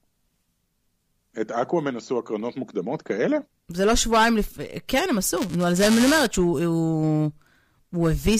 את אקוואמן עשו הקרנות מוקדמות כאלה? זה לא שבועיים לפני, כן, הם עשו. נו, על זה אני אומרת שהוא... הוא... הוא הביס